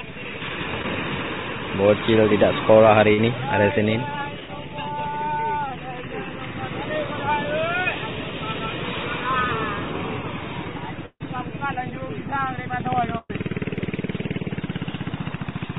Bocil tidak sekolah hari ini, hari Senin.